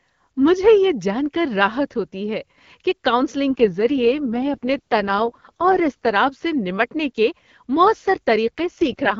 مجھے یہ جان کر راحت ہوتی ہے کہ کاؤنسلنگ کے ذریعے میں اپنے تناؤ اور اضطراب سے نمٹنے کے مؤثر طریقے سیکھ رہا